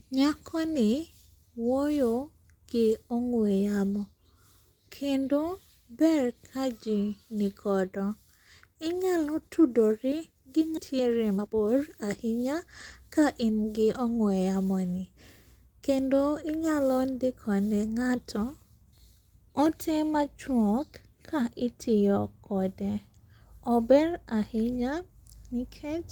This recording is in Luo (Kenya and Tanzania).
Nyakoni wuoyogi ong'we yamo. Kendo ber ka jii ni godo inyalo tudori gi nitiere mabor ahinya ka ingi ong'we yamoni. Kendo inyalo ndikone ng'ato ote machuok ka itiyo kode. Ober ahinya nikech